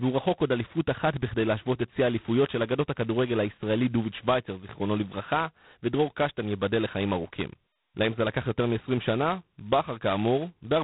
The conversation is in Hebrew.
והוא רחוק עוד אליפות אחת בכדי להשוות את שיא האליפויות של אגדות הכדורגל הישראלי דוביד שווייצר זיכרונו לברכה ודרור קשטן ייבדל לחיים ארוכים. להם זה לקח יותר מ-20 שנה, בכר כאמור, בהרבה